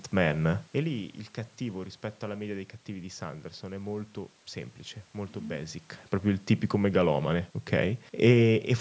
Man, e lì il cattivo rispetto alla media dei cattivi di Sanderson è molto semplice, molto mm. basic, proprio il tipico megalomane, ok? E, e